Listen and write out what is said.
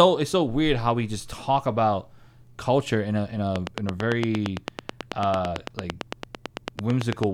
so it's so weird how we just talk about culture in a in a in a very uh like whimsical